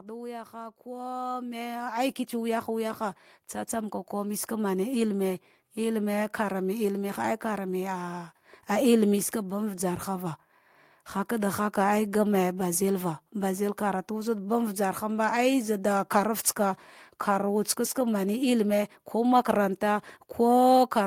da wujaha to nne alkatsa wayah wuyaha tsatsaka waske mame ili skbam usarva haka da kaka ya game ba zulua bazdkaratu zade bam usahambe karf isa karawuta tsa ihine ko makaranta ko